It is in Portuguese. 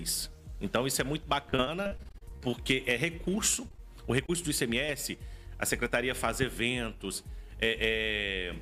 Então isso é muito bacana, porque é recurso. O recurso do ICMS, a secretaria faz eventos, é,